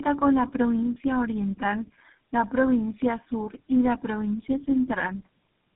con la Provincia Oriental, la Provincia Sur y la Provincia Central.